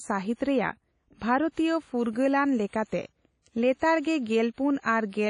ᱥᱟᱹᱦᱤᱛ ᱨᱮᱭᱟᱜ ᱵᱷᱟᱨᱚᱛᱤᱭᱚ ᱯᱷᱩᱨᱜᱟᱹᱞ ᱟᱹᱱ ᱞᱮᱠᱟᱛᱮ ᱞᱮᱛᱟᱲᱜᱮ ᱜᱮᱞᱯᱩᱱ ᱟᱨ